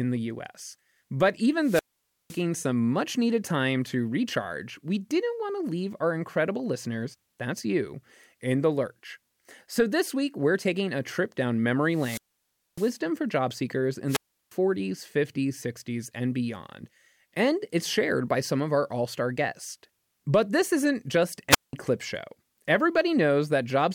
in the US. But even some much needed time to recharge, we didn't want to leave our incredible listeners, that's you, in the lurch. So this week, we're taking a trip down memory wisdom for job seekers in 40s, 50s, 60s, and beyond. And it's shared by some of our all star guests. But this isn't just clip show. Everybody knows that job